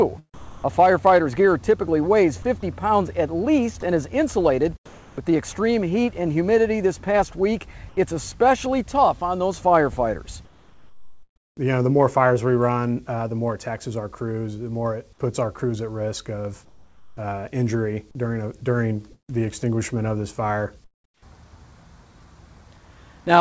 A firefighter's gear typically weighs 50 pounds at least and is insulated. With the extreme heat and humidity this past week, it's especially tough on those firefighters you know, the more fires we run, uh, the more it taxes our crews, the more it puts our crews at risk of uh, injury during, a, during the extinguishment of this fire. Now,